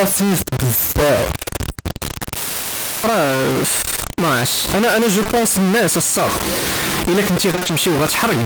غاسيست بزاف راه ما عادش انا انا جو بونس الناس الصاد الا كنتي غتمشي وغتحرق